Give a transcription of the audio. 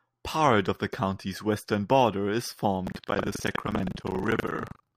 Part of the county's western border is formed by the Sacramento River.